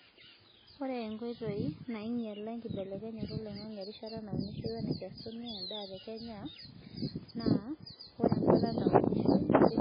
Ore enkoitoi nainyiala enkibelenyata oloingange erishata naunishii wenaikesishoi tekenya naa ore enkata naunishii